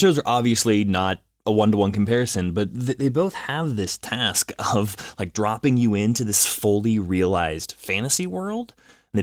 shows are obviously not a one-to-one comparison but th- they both have this task of like dropping you into this fully realized fantasy world and they